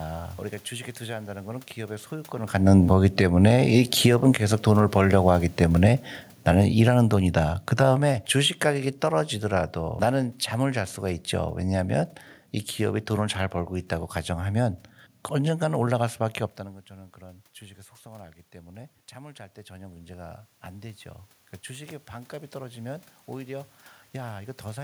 우리가 주식에 투자한다는 거는 기업의 소유권을 갖는 있는 거기 때문에 이 기업은 계속 돈을 벌려고 하기 때문에 나는 일하는 돈이다. 그 다음에 주식 가격이 떨어지더라도 나는 잠을 잘 수가 있죠. 왜냐하면 이 기업이 돈을 잘 벌고 있다고 가정하면 언젠가는 올라갈 수밖에 없다는 건 저는 그런 주식의 속성을 알기 때문에 잠을 잘 때 전혀 문제가 안 되죠. 그러니까 주식의 반값이 떨어지면 오히려 야 이거 더 사야